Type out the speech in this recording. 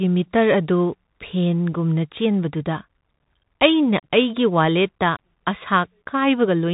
metre ꯑꯗꯨ ꯐꯦꯟꯒꯨꯝꯅ ꯆꯦꯟꯕꯗꯨꯗ ꯑꯩꯅ ꯑꯩꯒꯤ ꯋꯥꯂꯦꯠꯇ ꯑꯥꯁꯥ ꯀꯥꯏꯕꯒ